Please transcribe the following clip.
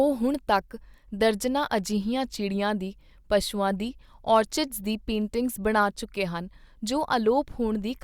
ਉਹ ਹੁਣ ਤੱਕ ਦਰਜਨਾਂ ਅਜਿਹੀਆਂ ਚਿੜੀਆਂ ਦੀ, ਪਸ਼ੂਆਂ ਦੀ, ਓਰਚਿਡਸ ਦੀ ਪੇਂਟਿੰਗਸ ਬਣਾ ਚੁੱਕੇ ਹਨ ਜੋ ਅਲੋਪ ਹੋਣ ਦੀ